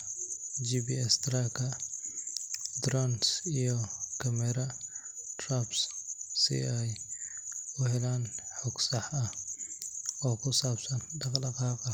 GPS trackers, drones, iyo camera traps si ay u helaan xog sax ah oo ku saabsan dhaqdhaqaaqa